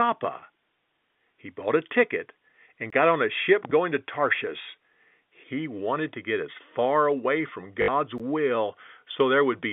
Joppa. He bought a ticket and got on a ship going to Tarshish. He wanted to get as far away from God's will so there would be